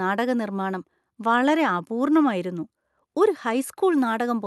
നാടക നിർമ്മാണം വളരെ അപൂർണമായിരുന്നു. ഒരു ഹൈസ്കൂൾ നാടകം